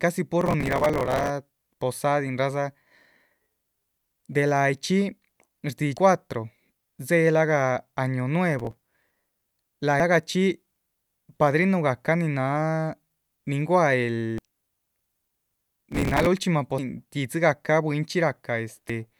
casi puhur ruhunirabah. lohora posadindza, de lahayichxí shdidxí veinticuatro dzéhelagah año nuevo, lahi lagachxí padrinuh gahca nin náha ni guáha el nin náha lulchxímah yídzi gahca. bwínchxi rahca este